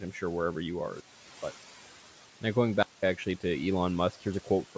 I'm sure wherever you now, going actually to Elon Musk, here's a quote from